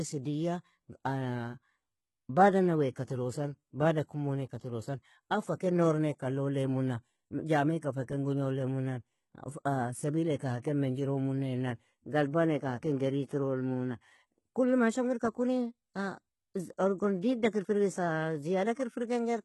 diya bad ana weaka tirusan, bada kummon eka tirusan, aw fa ken nourn eka alole imuna, jame eka fa ken gugnole imuna, sebiel eaka ha ken menjiro muneinan, galban eaka ha ken gerikirole imuna. Kulu ma shongirka kuni, orgon digda kir firgi sa_ziyada kir firgan gerka,